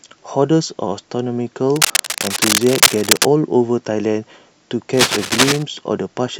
hordes of astronomical enthusiasts gathered all over Thailand to catch A glimpse of the partial